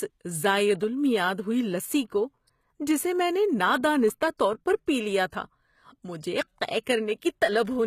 زائد المیعاد ہوئی لسی کو جسے میں نے نادانستہ طور پر پی لیا تھا، مجھے قے کرنے کی طلب